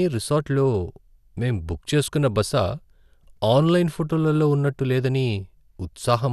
రిసార్ట్లో మేం బుక్ చేసుకున్న బస ఆన్లైన్ ఫోటోలలో ఉన్నట్టు లేదని ఉత్సాహమంతా